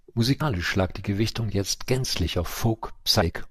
Musikalisch lag die Gewichtung jetzt gänzlich auf Folk-, Psychedelic-